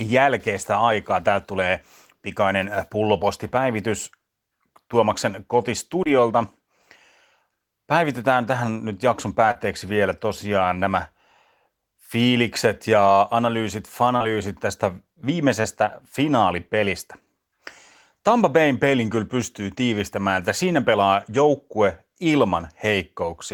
jälkeistä aikaa. Täältä tulee pikainen pullopostipäivitys Tuomaksen kotistudiolta. Päivitetään tähän nyt jakson päätteeksi vielä tosiaan nämä fiilikset ja analyysit, fanalyysit tästä viimeisestä finaalipelistä. Tampa Bayn pelin kyllä pystyy tiivistämään, että siinä pelaa joukkue ilman heikkouksia.